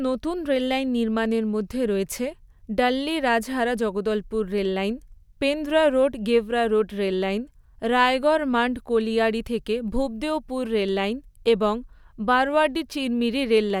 নতুন রেললাইন নির্মাণের মধ্যে রয়েছে Dalli Rajhara Jagdalpur rail line, Pendra road Gevra road rail line, Raigarh Mand colliery থেকে ভূপদেওপুর রেল লাইন, এবং বারওয়াডিহ চিরমিরি রেললাইন।